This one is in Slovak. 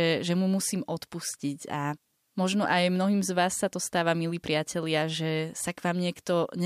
že mu musím odpustiť a Možno aj mnohým z vás sa to stáva, milí priatelia, že sa k vám niekto